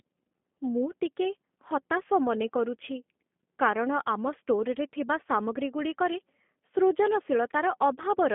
ମୁଁ ଟିକେ ହତାଶ ମନେକରୁଛି, କାରଣ ଆମ ଷ୍ଟୋରରେ ଥିବା ସାମଗ୍ରୀଗୁଡ଼ିକରେ ସୃଜନଶୀଳତାର ଅଭାବ